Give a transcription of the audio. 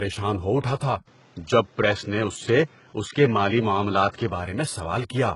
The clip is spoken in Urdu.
پریشان ہو اٹھا تھا جب پریس نے اس سے اس کے مالی معاملات کے بارے میں سوال کیا۔